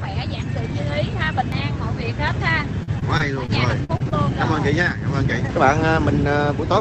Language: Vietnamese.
khỏe dạng sự như ý ha bình an mọi việc hết ha quá luôn rồi rồi. cảm ơn chị nha cảm ơn chị các bạn mình buổi tối